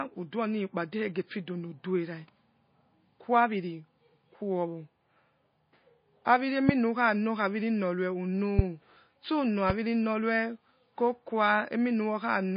uduonukpade kheghefidona dare ereh ukuawiriquowa auriemina kie avirinorue uno stunoavirinoru kokua